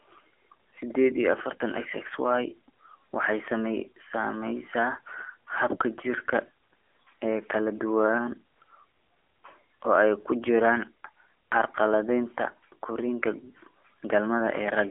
Sided iyo afaratan, XXYY waxay saamaysaa hababka jidhka ee kala duwan oo ay ku jiraan carqaladaynta korriinka galmada ee ragga.